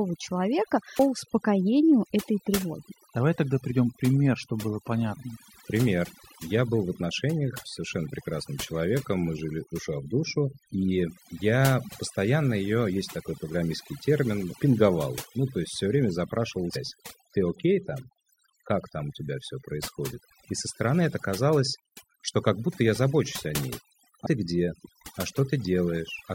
человека по успокоению этой тревоги. Давай тогда приведем пример, чтобы было понятно. Пример. Я был в отношениях с совершенно прекрасным человеком, мы жили душа в душу, и я постоянно ее, есть такой программистский термин, пинговал. Ну, то есть все время запрашивал связь. Ты окей там? Как там у тебя все происходит? И со стороны это казалось, что как будто я забочусь о ней. А ты где? А что ты делаешь? А